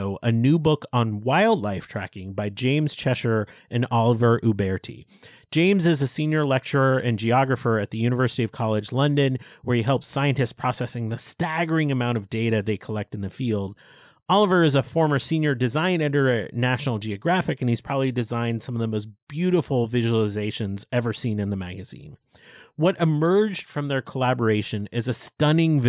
a new book on wildlife tracking by James Cheshire and Oliver Uberti. James is a senior lecturer and geographer at the University of College London, where he helps scientists processing the staggering amount of data they collect in the field. Oliver is a former senior design editor at National Geographic, and he's probably designed some of the most beautiful visualizations ever seen in the magazine. What emerged from their collaboration is a stunning